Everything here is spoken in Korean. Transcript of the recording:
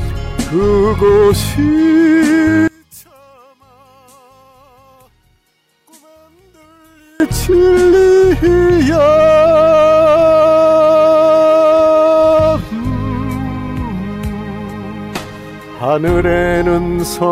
그곳이 차마 꿈안 들리지 하늘에는